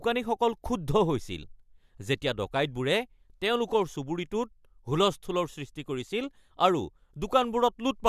দোকানীসকল ক্ষুব্ধ হৈছিল যেতিয়া ডকাইতবোৰে তেওঁলোকৰ চুবুৰীটোত হুলস্থূলৰ সৃষ্টি কৰিছিল আৰু দোকানবোৰত লুটপাত